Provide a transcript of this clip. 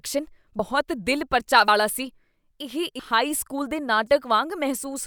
ਬਹੁਤ ਦਿਲ ਪ੍ਰਚਾਵੇ ਵਾਲਾ ਸੀ, ਇਹ ਹਾਈ ਸਕੂਲ ਦੇ ਨਾਟਕ ਵਾਂਗ ਮਹਿਸੂਸ